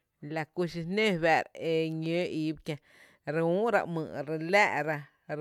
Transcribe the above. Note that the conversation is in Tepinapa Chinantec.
La kú xi nǿǿ fⱥⱥ’ra e ñóó ii ba kiä, re úú’ra ‘myy’, re láá’ra,